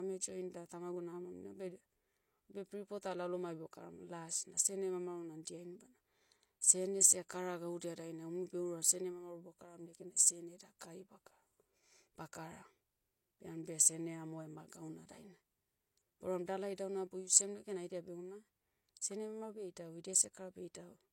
name join da tamagu na nahamarom nabe da, beh piripou ta lalomai bokaram las, na sene mamaru na dia inbana. Sene seh ekara gaudia dainai mui beh oura sene mamaru bokaram negenai sene da kai baka- bakara. Beh an beh sene amo ema gauna daina, bouram dala idauna bo iusiam negena haidia begoum na, sene mama beh idau idia seka beh idau.